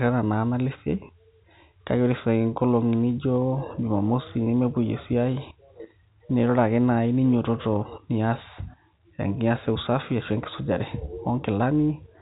naa nalo esiai kake ore sai nkolong'i nijo jumamosi nemepuoi esiai nirura ake naaji ninyototo nias usafi ashu enkisujare oonkilani